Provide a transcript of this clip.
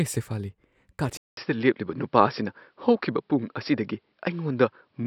ꯁꯦꯐꯥꯂꯤ, ꯀꯥꯆꯤꯟ ꯑꯁꯤꯗ ꯂꯦꯞꯂꯤꯕ ꯅꯨꯄꯥ ꯑꯁꯤꯅ ꯍꯧꯈꯤꯕ ꯄꯨꯡ ꯑꯁꯤꯗꯒꯤ ꯑꯩꯉꯣꯟꯗ